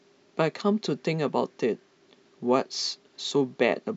but come to think about it what's so bad